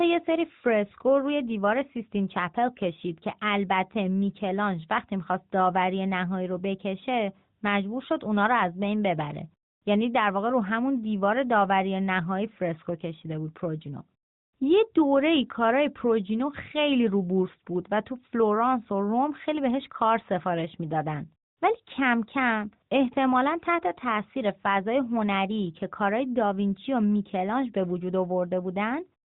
یه سری فرسکو روی دیوار سیستین چپل کشید که البته میکلانج وقتی میخواست داوری نهایی رو بکشه مجبور شد اونا رو از بین ببره. یعنی در واقع رو همون دیوار داوری نهایی فرسکو کشیده بود پروجینو. یه دوره ای کارای پروجینو خیلی رو بورس بود و تو فلورانس و روم خیلی بهش کار سفارش میدادن. ولی کم کم احتمالا تحت تاثیر فضای هنری که کارهای داوینچی و میکلانج به وجود آورده بودند